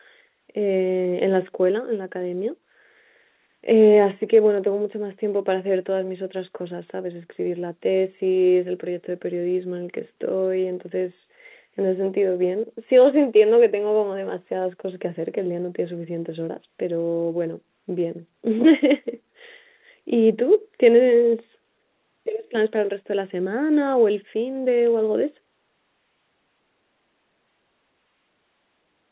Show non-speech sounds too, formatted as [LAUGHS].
eh, en la escuela, en la academia. Eh, así que bueno, tengo mucho más tiempo para hacer todas mis otras cosas, ¿sabes? Escribir la tesis, el proyecto de periodismo en el que estoy, entonces, en ese sentido, bien. Sigo sintiendo que tengo como demasiadas cosas que hacer, que el día no tiene suficientes horas, pero bueno, bien. [LAUGHS] ¿Y tú? ¿Tienes, tienes planes para el resto de la semana o el fin de o algo de eso?